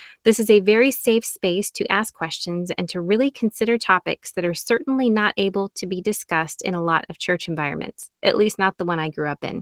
This is a very safe space to ask questions and to really consider topics that are certainly not able to be discussed in a lot of church environments, at least not the one I grew up in.